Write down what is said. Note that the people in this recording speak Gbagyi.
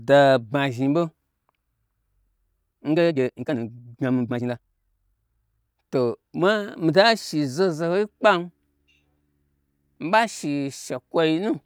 ada bma zhni ɓo nge gye nyi kanu gnami bma zhni lo'a to mita shi zoho zohoi kpam miɓa shi shekwoyinu